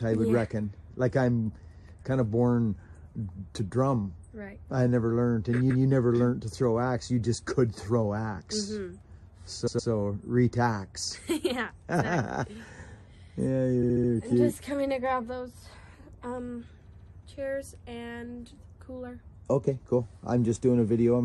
I would yeah. reckon. Like I'm kind of born to drum. Right. I never learned, and you never learned to throw axe. You just could throw axe. Mm-hmm. So retax. yeah. yeah, you're cute. I'm just coming to grab those um, chairs and cooler. Okay, cool. I'm just doing a video. I'm